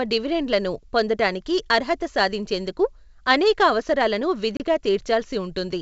డివిడెండ్లను పొందడానికి అర్హత సాధించేందుకు అనేక అవసరాలను విధిగా తీర్చాల్సి ఉంటుంది.